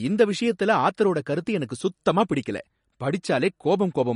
இந்த விஷயத்துல ஆத்தரோட கருத்து எனக்கு சுத்தமா பிடிக்கல, படிச்சாலே கோபம் கோபமா